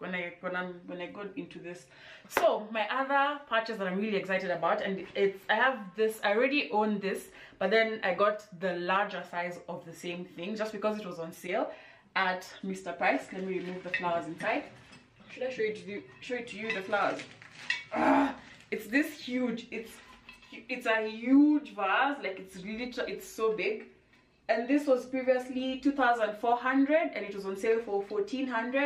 when i when I go into this. So my other purchase that I'm really excited about, and it's I have this. I already own this, but then I got the larger size of the same thing just because it was on sale at Mr. Price. Let me remove the flowers inside. Should I show it to you? Show it to you the flowers. Ah, it's this huge. It's it's a huge vase. Like it's literally it's so big and this was previously 2400 and it was on sale for 1400